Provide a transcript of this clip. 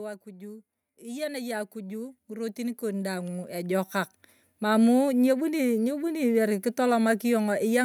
akujo, iyen yong’o akuju ng’irotini kon dang’u ejokak mamu nyebuni ibere kitolomak yong’o eyakasi